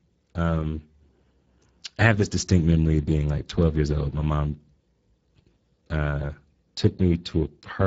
um, I have this distinct memory of being like 12 years old. My mom uh, took me to a